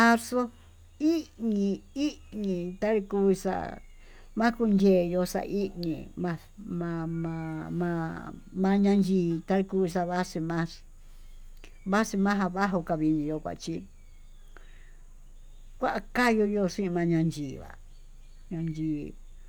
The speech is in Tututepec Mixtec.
marzo, iñii iñii taikuu xa'a makunyeyó xaiñi ma'a ma'a ma'a mañanyika kuxa'a marxii ma'ar maxii ma'a kavajó viyo'ó kachí kua kayo'o yoxuu kuanan chí ñonyii